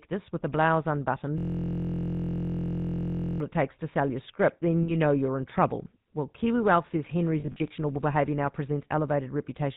with a blouse unbuttoned it takes to sell your script, then you know you're in trouble. Well, Kiwi Wealth says Henry's objectionable behaviour now presents elevated reputational